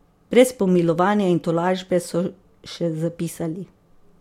Brez pomilovanja in tolažbe, so še zapisali.